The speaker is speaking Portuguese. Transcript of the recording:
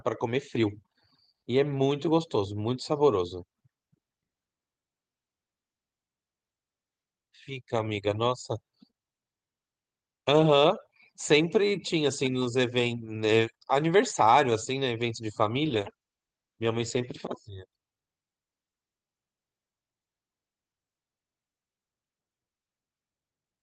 para comer frio. E é muito gostoso, muito saboroso. Fica, amiga, nossa. Aham. Sempre tinha assim nos eventos, né? Aniversário assim, né, evento de família, minha mãe sempre fazia.